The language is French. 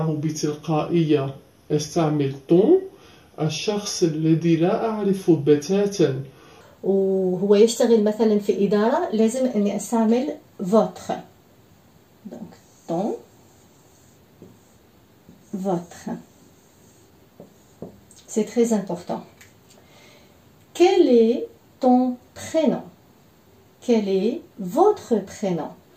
avec spontanéité, est-ce ton la personne qui ne connais pas du tout et qui travaille par exemple dans l'administration, il faut que je votre donc ton votre c'est très important quel est ton prénom quel est votre prénom.